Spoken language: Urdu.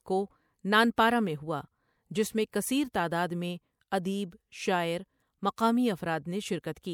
کو نانپارہ میں ہوا جس میں کثیر تعداد میں ادیب، شاعر ،مقامی افراد نے شرکت کی